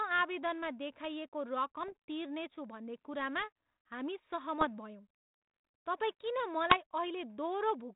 आवेदनमा देखाइएको रकम तिर्नेछु भन्ने कुरामा हामी सहमत भयौँ। तपाईँ किन मलाई अहिले दोहोरो